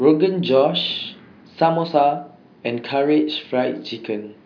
Rogan Josh Samosa and Karaage Fried Chicken